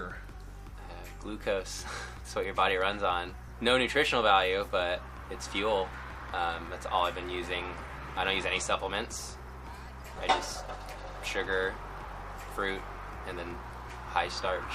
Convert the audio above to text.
Uh, glucose. it's what your body runs on. No nutritional value, but it's fuel. Um, that's all I've been using. I don't use any supplements. I just sugar, fruit, and then high starch